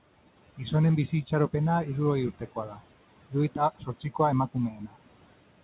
Gizonen bizi itxaropena hirurogei urtekoa da, hirurogeita zortzikoa emakumeena.